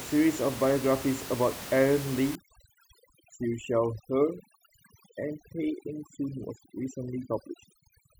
series of biographies about Aaron Lee Siew Shaw Her and Tay Eng Soon was recently published